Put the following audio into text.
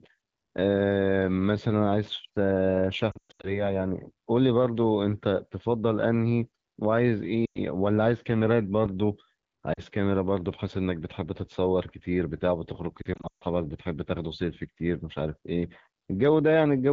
آه، مثلا عايز آه، شحن سريع يعني قول لي برضو انت تفضل انهي وعايز ايه ولا عايز كاميرات برضو عايز كاميرا برضو بحيث انك بتحب تتصور كتير بتاع بتخرج كتير مع اصحابك بتحب تاخدوا سيلفي كتير مش عارف ايه الجو ده يعني الجو